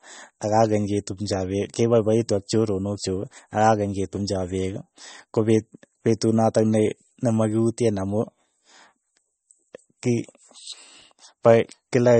akakeny ketumcho peek kepaipaitu ak choronok chuuk, akakeny ketumchoo peek, kope petut notok ne ne makiutyen amu ki pae kila